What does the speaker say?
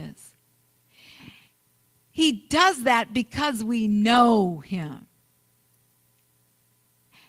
is. He does that because we know him.